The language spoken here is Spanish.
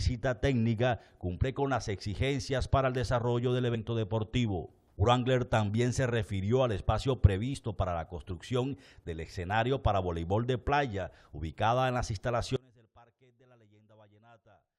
visita técnica, cumple con las exigencias para el desarrollo del evento deportivo. Wrangler también se refirió al espacio previsto para la construcción del escenario para voleibol de playa, ubicada en las instalaciones